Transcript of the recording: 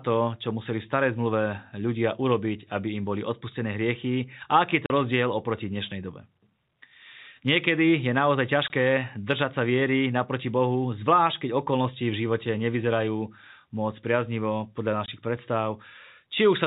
to, čo museli v starej zmluve ľudia urobiť, aby im boli odpustené hriechy a aký je to rozdiel oproti dnešnej dobe. Niekedy je naozaj ťažké držať sa viery naproti Bohu, zvlášť keď okolnosti v živote nevyzerajú moc priaznivo podľa našich predstav. Či už sa